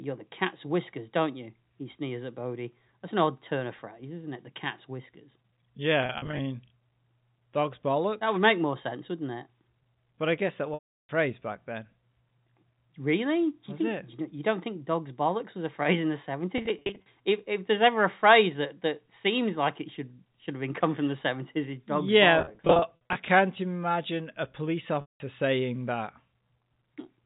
you're the cat's whiskers, don't you? He sneers at Bodie. That's an odd turn of phrase, isn't it? The cat's whiskers. Yeah, I mean, dog's bollocks? That would make more sense, wouldn't it? But I guess that phrase back then. Really? Do you, think, it? you don't think dog's bollocks was a phrase in the 70s? It, it, if, if there's ever a phrase that, that seems like it should should have been come from the 70s, is dog's yeah, bollocks. Yeah, but I can't imagine a police officer saying that.